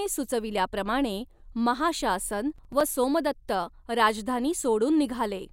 सुचविल्याप्रमाणे महाशासन व सोमदत्त राजधानी सोडून निघाले.